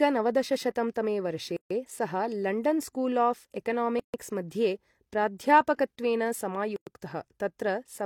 नवदशशतं तमे वर्षे, सः लण्डन् स्कूल् आफ् एकनामिक्स् मध्ये प्राध्यापकत्वेन समायुक्तः, तत्र